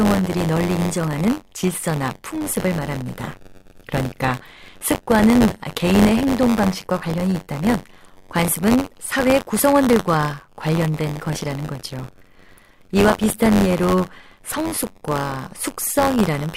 구성원들이 널리 인정하는 질서나 풍습을 말합니다. 그러니까 습관은 개인의 행동 방식과 관련이 있다면 관습은 사회 구성원들과 관련된 것이라는 거죠. 이와 비슷한 예로 성숙과 숙성이라는